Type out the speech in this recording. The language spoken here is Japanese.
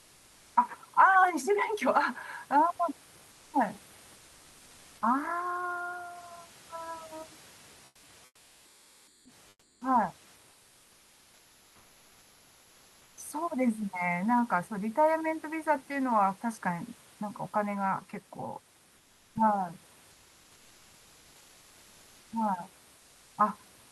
あ、あー、二種免許。あ、あー、はい。あー、はい。そうですね。なんか、そう、リタイアメントビザっていうのは、確かになんかお金が結構、はい、はい。あ、